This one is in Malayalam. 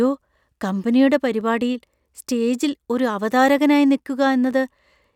കമ്പനിയുടെ പരിപാടിയിൽ സ്റ്റേജിൽ ഒരു അവതാരകനായി നിക്കുക എന്നത്